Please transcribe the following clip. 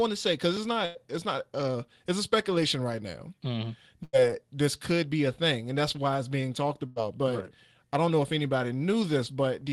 going to say because it's not it's not uh it's a speculation right now mm-hmm. that this could be a thing and that's why it's being talked about. But right. I don't know if anybody knew this, but